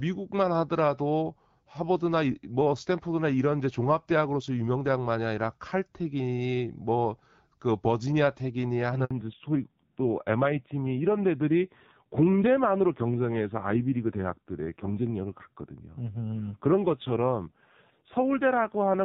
미국만 하더라도 하버드나 뭐 스탠포드나 이런 이제 종합대학으로서 유명대학만이 아니라 칼텍이니 뭐 그 버지니아 텍이니 하는 소위 또 MIT니 이런 데들이 공대만으로 경쟁해서 아이비리그 대학들의 경쟁력을 갖거든요. 으흠. 그런 것처럼 서울대라고 하는